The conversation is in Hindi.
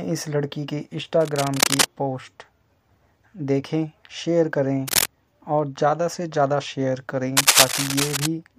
इस लड़की के इंस्टाग्राम की पोस्ट देखें शेयर करें और ज़्यादा से ज़्यादा शेयर करें ताकि ये भी